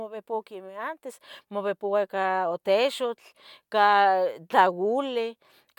ipuabac quemih antes moipua ica otexotl, ica tlaole,